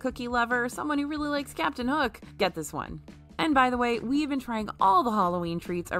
cookie lover, someone who really likes Captain Hook, get this one. And by the way, we have been trying all the Halloween treats